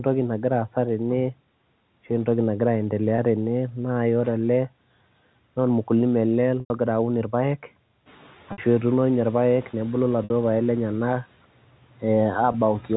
entoki nagira aasa tene ashu entoki nagira aiendelea tene naa ore ele naa ormukulima ele logira aun irpaek ashu etuuno nye irpaek nebulu laduo paek lenyenak ee aabau